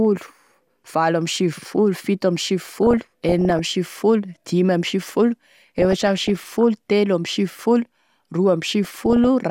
valo ambe sivy folo, fito ambe sivy folo, enigny ambe sivy folo, dimy ambe sivy folo, efatry ambe sivy folo, telo ambe sivy folo, roa ambe sivy folo,